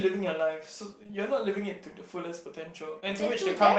living your life so you are not living it to the fullest potential and to which the comeback